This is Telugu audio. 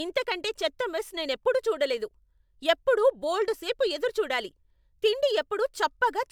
ఇంతకంటే చెత్త మెస్ నేనెప్పుడూ చూడలేదు. ఎప్పుడూ బోల్డు సేపు ఎదురు చూడాలి, తిండి ఎప్పుడూ చప్పగా